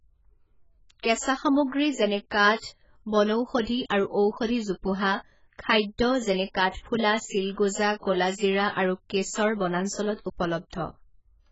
কেঁচা সামগ্ৰী যেনে কাঠ, বনৌষধি আৰু ঔষধি জোপোহা, খাদ্য যেনে কাঠফুলা, চিলগোজা, ক'লা জিৰা আৰু কেশৰ বনাঞ্চলত উপলব্ধ।